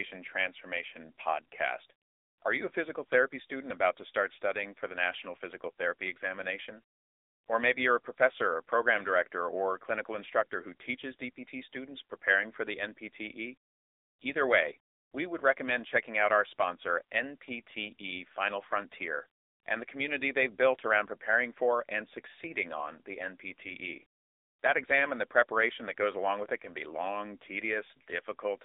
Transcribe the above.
Transformation Podcast. Are you a physical therapy student about to start studying for the National Physical Therapy Examination? Or maybe you're a professor, or program director, or clinical instructor who teaches DPT students preparing for the NPTE? Either way, we would recommend checking out our sponsor, NPTE Final Frontier, and the community they've built around preparing for and succeeding on the NPTE. That exam and the preparation that goes along with it can be long, tedious, difficult,